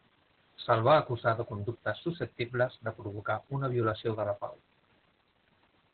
Se'l va acusar de conductes susceptibles de provocar una violació de la pau.